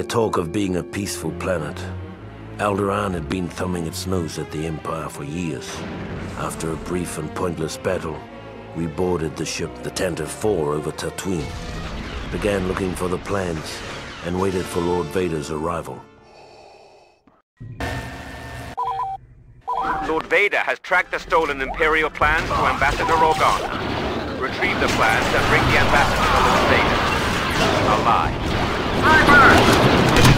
talk of being a peaceful planet, Alderaan had been thumbing its nose at the Empire for years. After a brief and pointless battle, we boarded the ship, the Tantive Four, over Tatooine, began looking for the plans, and waited for Lord Vader's arrival. Lord Vader has tracked the stolen Imperial plans to Ambassador Organa. Retrieve the plans and bring the Ambassador to Lord Vader. Alive.